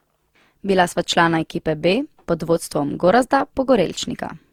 Bila sva člana ekipe B pod vodstvom Gorazda Pogorelčnika.